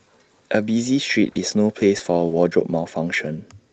A busy street is no place for A wardrobe malfunction